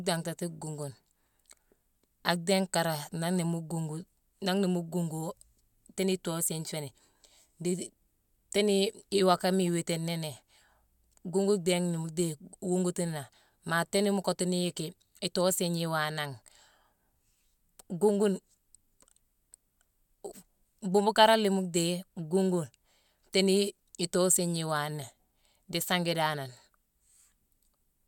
dhingtati guungune. Ak dhingh kara, nangh na mu guungu nangh na mu guungu tééni itoo isini nféé ni. Ndéri-tééni iwaakama iwiiti nini, guugune dhingh la mu déye wuugutune nangh. Maa tééni mu kottuni yicki itoo isini iwaa nangh, guungune, buubu kara la mu déye guugune tééni itoo isini iwaani dii sangi danane.